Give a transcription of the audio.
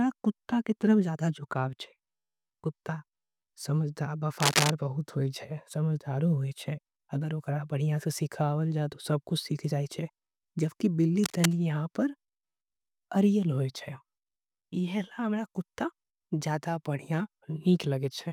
कुत्ता में जादा झुकाव छे। कुत्ता वफादार आऊ समझदार होय छे।